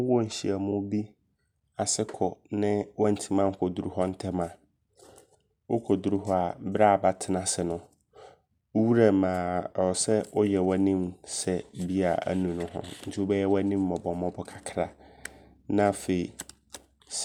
mowɔ nhyiamu bi ase kɔ ne wantimi ankɔduru hɔ ntɛm. Wokɔduru hɔ a berɛ a bɛatenase no. Wo wuraamuaa ɛwɔ sɛ woyɛ w'anim sɛ bia anu ne ho. Nti wobɛyɛ w'anim mmɔbommɔbo kakra. Na afei